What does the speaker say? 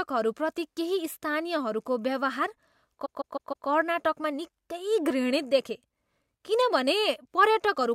पर्यटकहरूप्रति केही स्थानीयहरूको व्यवहार कर्नाटकमा निकै घृणित देखेँ किनभने पर्यटकहरू